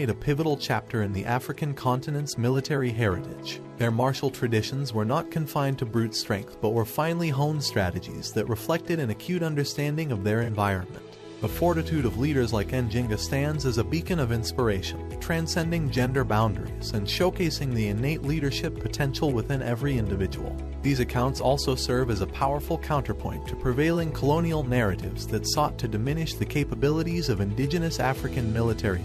a pivotal chapter in the African continent's military heritage. Their martial traditions were not confined to brute strength but were finely honed strategies that reflected an acute understanding of their environment. The fortitude of leaders like Njinga stands as a beacon of inspiration, transcending gender boundaries and showcasing the innate leadership potential within every individual. These accounts also serve as a powerful counterpoint to prevailing colonial narratives that sought to diminish the capabilities of indigenous African military